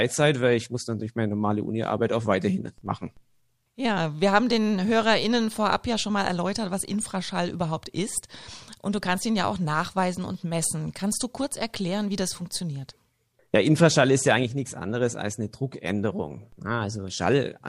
Freizeit, weil ich muss natürlich meine normale Uni-Arbeit auch weiterhin machen. Ja, wir haben den HörerInnen vorab ja schon mal erläutert, was Infraschall überhaupt ist. Und du kannst ihn ja auch nachweisen und messen. Kannst du kurz erklären, wie das funktioniert? Ja, Infraschall ist ja eigentlich nichts anderes als eine Druckänderung. Also Schall an